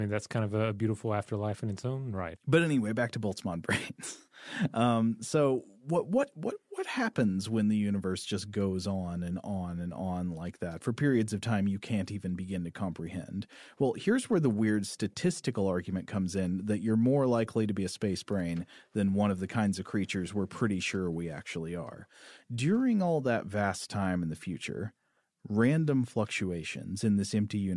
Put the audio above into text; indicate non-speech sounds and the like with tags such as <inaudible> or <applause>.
mean, that's kind of a beautiful afterlife in its own right. But anyway, back to Boltzmann brains. <laughs> Um, so what what what what happens when the universe just goes on and on and on like that for periods of time you can't even begin to comprehend? Well, here's where the weird statistical argument comes in that you're more likely to be a space brain than one of the kinds of creatures we're pretty sure we actually are. During all that vast time in the future, random fluctuations in this empty